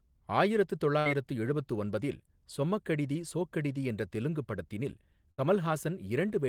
ஆயிரத்து தொள்ளாயிரத்து எழுபத்து ஒன்பதில் சொம்மகடிதி, சோக்கடிதி என்ற தெலுங்குப் படத்தினில் கமல்ஹாசன் இரண்டு